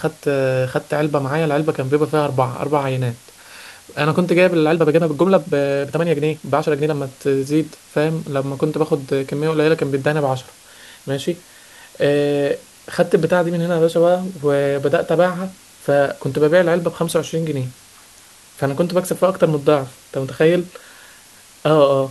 خدت آه، خدت علبه معايا العلبه كان بيبقى فيها اربعه اربع عينات انا كنت جايب العلبه بجيبها بالجمله ب 8 جنيه ب 10 جنيه لما تزيد فاهم لما كنت باخد كميه قليله كان بيداني ب 10 ماشي آه، خدت البتاعه دي من هنا يا باشا بقى وبدات ابيعها فكنت ببيع العلبه ب 25 جنيه فانا كنت بكسب فيها اكتر من الضعف انت متخيل اه اه